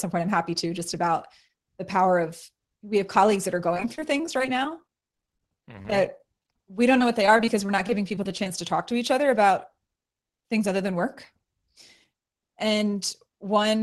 some point, I'm happy to. Just about the power of we have colleagues that are going through things right now mm-hmm. that we don't know what they are because we're not giving people the chance to talk to each other about things other than work. And one